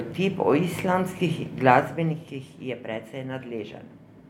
stereotip o islandskih glasbenikih je precej nadležen.